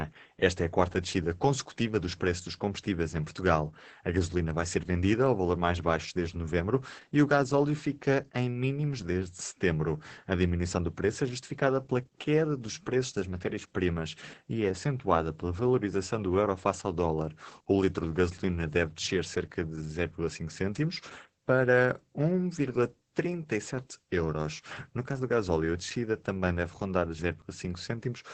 Esta é a quarta descida consecutiva dos preços dos combustíveis em Portugal. A gasolina vai ser vendida ao valor mais baixo desde novembro e o gasóleo fica em mínimos desde setembro. A diminuição do preço é justificada pela queda dos preços das matérias-primas e é acentuada pela valorização do euro face ao dólar. O litro de gasolina deve descer cerca de 0,5 cêntimos para 1,3 37 euros. No caso do gasóleo, a descida também deve rondar os 0,5 cêntimos,